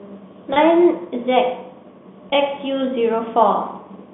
nine Z X U zero four